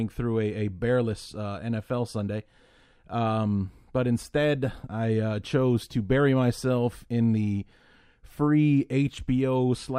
through a, a bearless uh, NFL Sunday. Um, but instead, I uh, chose to bury myself in the free HBO slash